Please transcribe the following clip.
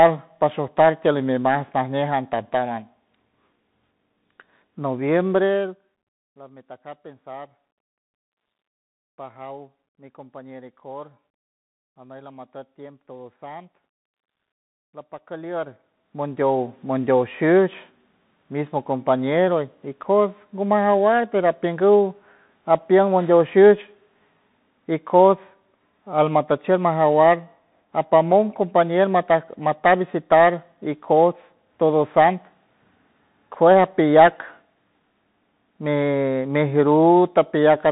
pa sustar tiel animas najñe tamtamha, noviembre lamar taca pensar pajaw mi compañero ikor aney lamateck tiem todo santo lapac kalier mondiow mondiow shush mismo compañero ikos ngu majawar pero apinguw apien mondiew shush ikojts almatachier amajawar apamon compañero mataj matar visitar ikojts todo santo kuej ajpiyac mi mijieruw tapiyac